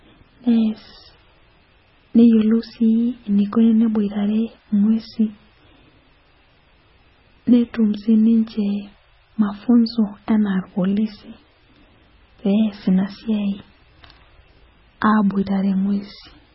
neas neyiolou si eniko teneboitare ngwesin, netum ninche mafunzo enaa irpolisi peas inasiaai aboitare ngwesin.